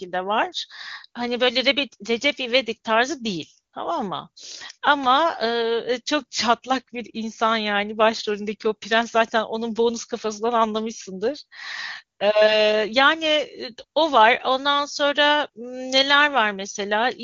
var. Hani böyle Rebe- Recep İvedik tarzı değil. Tamam mı? Ama e, çok çatlak bir insan yani başrolündeki o prens zaten onun bonus kafasından anlamışsındır. E, yani e, o var. Ondan sonra m, neler var mesela?